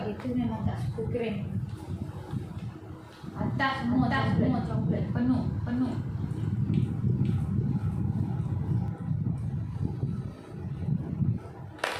kita memang tak suka krim. Atas semua coklat penuh.